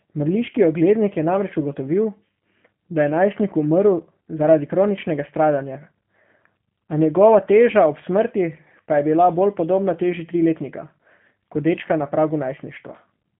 Mrliški oglednik je namreč ugotovil, da je najstnik umrl zaradi kroničnega stradanja, njegova teža ob smrti pa je bila bolj podobna teži triletnika, kot dečka na pragu najstništva.